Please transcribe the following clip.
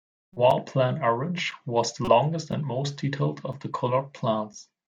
War Plan Orange was the longest and most-detailed of the colored plans.